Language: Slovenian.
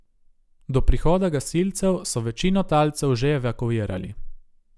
Do prihoda gasilcev so večino talcev že evakuirali.